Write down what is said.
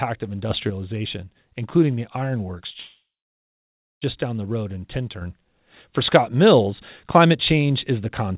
impact of industrialization, including the ironworks just down the road in Tintern, for Scott Mills, climate change is the context, but he never lets